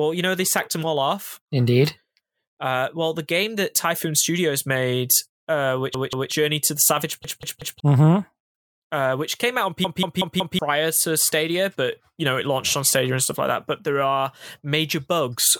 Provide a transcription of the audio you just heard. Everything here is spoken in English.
Well, you know they sacked them all off. Indeed. Uh, well, the game that Typhoon Studios made, uh, which was Journey to the Savage Planet, mm-hmm. uh, which came out on PC prior to Stadia, but you know it launched on Stadia and stuff like that. But there are major bugs